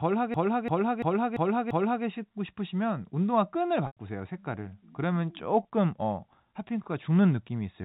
덜 하게 신고 싶으시면 운동화 끈을 바꾸세요 색깔을. 그러면 조금 어 핫핑크가 죽는 느낌이 있을